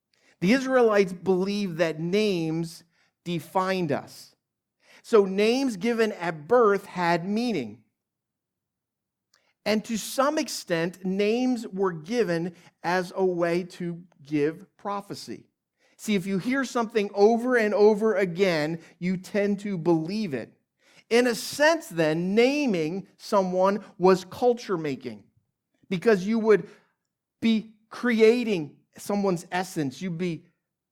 The Israelites believed that names defined us. So names given at birth had meaning. And to some extent, names were given as a way to give prophecy. See, if you hear something over and over again, you tend to believe it. In a sense, then, naming someone was culture making because you would be creating someone's essence. You'd be,